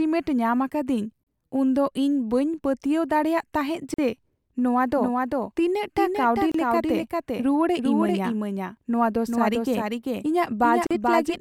Estimate ᱧᱟᱢ ᱟᱠᱟᱫᱤᱧ , ᱩᱱᱫᱚ ᱤᱧ ᱵᱟᱹᱧ ᱯᱟᱹᱛᱭᱟᱹᱣ ᱯᱟᱹᱛᱭᱟᱹᱣ ᱫᱟᱲᱮᱭᱟᱜ ᱛᱟᱦᱮᱫ ᱡᱮ ᱱᱚᱶᱟ ᱫᱚ ᱛᱤᱱᱟᱜᱴᱟ ᱠᱟᱹᱣᱰᱤ ᱞᱮᱠᱟᱛᱮ ᱨᱩᱣᱟᱹᱲᱮ ᱤᱢᱟᱹᱧᱟ ᱾ ᱱᱚᱶᱟ ᱫᱚ ᱥᱟᱹᱨᱤᱜᱮ ᱤᱧᱟᱹᱜ ᱵᱟᱡᱮᱴ ᱞᱟᱹᱜᱤᱫ